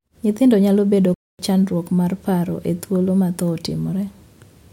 Nyithindo nyalo bedo chandruok mar paro e thuolo ma thoo otimore.